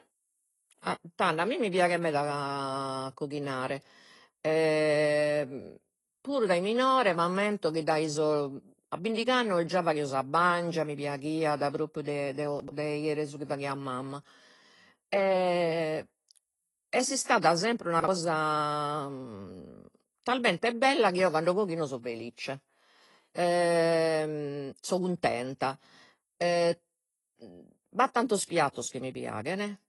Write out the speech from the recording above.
A tando a mie mi piaghet meda a coghinare puru dai minore m'ammento chi dai sa, a bindigh'annos già faghio sa bangia, mi piaghiat propriu de de o de 'idere su chi faghiat mamma est istada sempre una cosa talmente bella chi eo cando coghino so felice, so cuntenta, e b'at tantos piattos chi mi piaghen